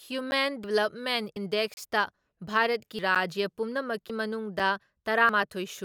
human development ꯏꯟꯗꯦꯛꯁꯇ ꯚꯥꯔꯠꯀꯤ ꯔꯥꯖ꯭ꯌ ꯄꯨꯝꯅꯃꯛꯀꯤ ꯃꯅꯨꯡꯗ ꯇꯔꯥꯃꯥꯊꯣꯢ